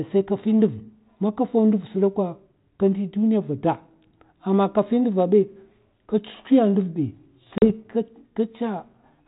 sai kafi nduv, man ka fau nduv se ɓakwa ka ndi duniya avata, amma kafi nduv aèi, ka cho skwi a ndav èi, sai ka cha